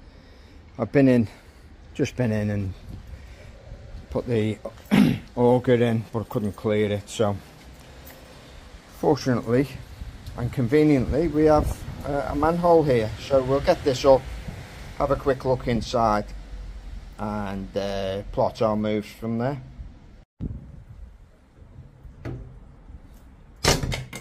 I've been in, just been in and put the auger in, but I couldn't clear it, so fortunately and conveniently we have uh, a manhole here so we'll get this up have a quick look inside and uh, plot our moves from there